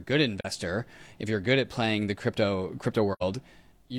good investor, if you're good at playing the crypto crypto world, you